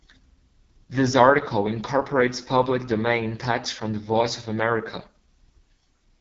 This article incorporates public domain text from the Voice of America.